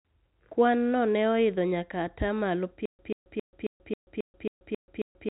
Kwan no ne oidho nyaka ataa malo piero